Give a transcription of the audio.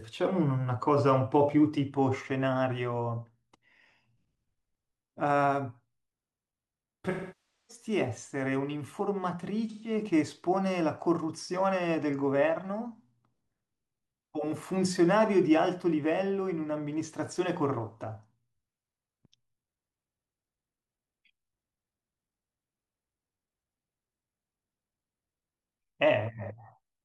Facciamo un- una cosa un po' più tipo scenario. Eh, essere un'informatrice che espone la corruzione del governo o un funzionario di alto livello in un'amministrazione corrotta? È